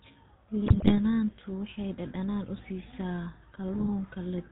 Liin dhanaantu waxay dhadhan u siisaa kalluunka la